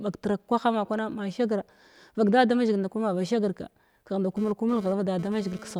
ɓagtra kwaha ma kwana ma shagra vak da damazhigil nda kwa ma ba shagrka kagh nda ku mulku mulg ghrava da damazhigil kiskegha